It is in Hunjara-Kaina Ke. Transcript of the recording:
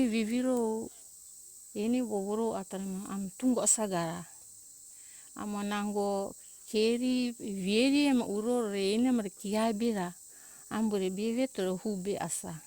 viviro eni vuvuro ato ra mo tunga osaga amo nango keri evire amo uro re eni amo re kia be ra ambore veveto re hu be asa